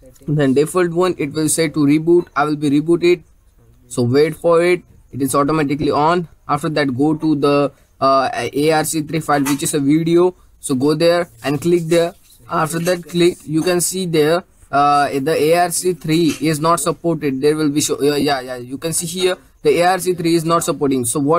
then default one it will say to reboot i will be rebooted so wait for it it is automatically on after that go to the uh, arc3 file which is a video so go there and click there after that click you can see there uh, the arc3 is not supported there will be show uh, yeah yeah you can see here the arc3 is not supporting so what